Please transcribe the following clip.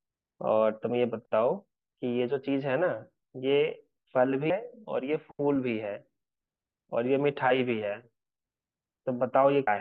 और तुम ये बताओ कि ये जो चीज है ना ये फल भी और ये फूल भी है और ये मिठाई भी है तो बताओ ये